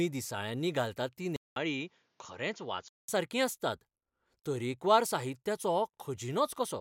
दिसाळ्यांनी घालतात तीं नेमाळीं खरेंच वाचपासारकीं आसतात. तरेकवार साहित्याचो खजिनोच कसो.